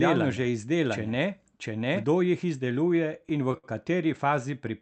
Ljubljano že izdelane, če ne, kdo jih izdeluje in v kateri fazi